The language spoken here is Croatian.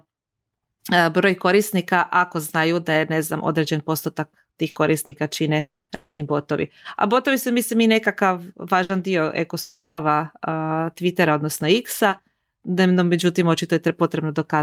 e, broj korisnika ako znaju da je, ne znam, određen postotak tih korisnika čine botovi. A botovi su, mislim, i nekakav važan dio ekosustava sustava Twittera, odnosno X-a no međutim očito je potrebno dokaz,